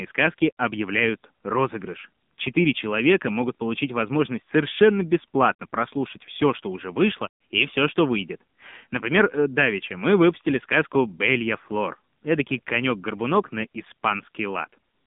сказки объявляют розыгрыш. Четыре человека могут получить возможность совершенно бесплатно прослушать все, что уже вышло, и все, что выйдет. Например, э, Давича мы выпустили сказку «Белья Флор». Эдакий конек-горбунок на испанский лад.